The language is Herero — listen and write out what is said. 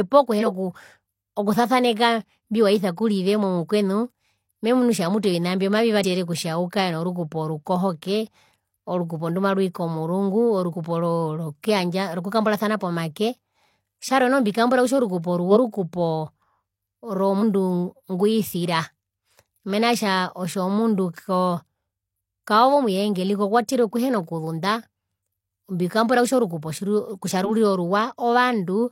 poo kuhina kusasaneka mbiwaisa kurive momukwenu memunu kutja mutu ovina mbio mavivatere kutja ukare norukupo orukohoke, orukupo ndumarwii komurungu, orukupo ro rokuyandja rokukamburasana pomake, tjarwe noho mbikambura kutja orukupo oruwa orukupo romundu ngwisira mena tja otjomundu koo kaove omuyengeli kokwaterwe okuhena okuzunda mbikambura kutja orukupo kutja rurire oruwa ovandu